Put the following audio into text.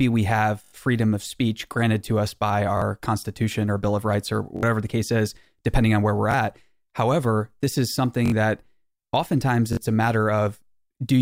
we have freedom of speech granted to us by our constitution or bill of rights or whatever the case is, depending on where we're at. However, this is something that oftentimes it's a matter of do